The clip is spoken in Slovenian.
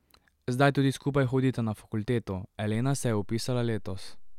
Zdaj tudi skupaj hodita na fakulteto, Elena se je vpisala letos.